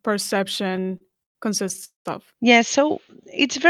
perception consists of? Yeah, so it's very